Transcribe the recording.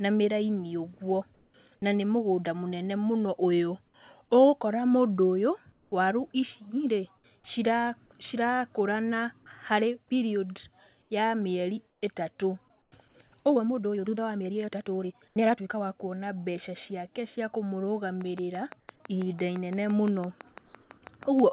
na mĩraini ũguo, nanĩ mũgũnda mũnene ũyũ, ũgũkora mũndũ ũyũ waru ici rĩ ci cirakũra na harĩ period ya mĩeri ĩtatũ. Ũguo mũndũ ũyũ thutha wa mĩeri ĩyo ĩtatũ rĩ, nĩaratwĩka wa kuona mbeca ciake cia kũmũrũgamĩrĩra ihinda inene mũno. Ũguo